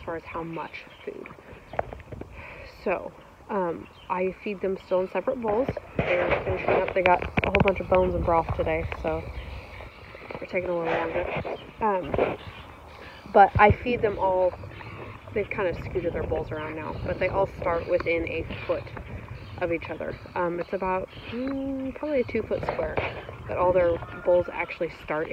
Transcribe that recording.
far as how much food. So, um, I feed them still in separate bowls. They're finishing up. They got a whole bunch of bones and broth today, so we are taking a little longer. Um, but I feed them all. They've kind of scooted their bowls around now, but they all start within a foot of each other. Um, it's about mm, probably a two foot square that all their bowls actually start